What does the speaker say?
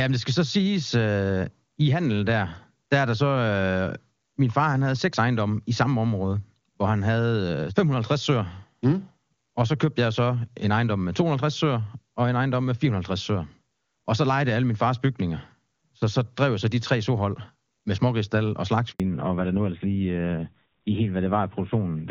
Jamen, det skal så siges, øh, i handel der, der er der så... Øh, min far, han havde seks ejendomme i samme område, hvor han havde øh, 550 søer. Mm. Og så købte jeg så en ejendom med 250 søer, og en ejendom med 450 søer. Og så lejede jeg alle min fars bygninger. Så så drev jeg så de tre sohold med smågrisdal og slagsvin, og hvad det nu ellers lige... Øh, i helt, hvad det var i produktionen, det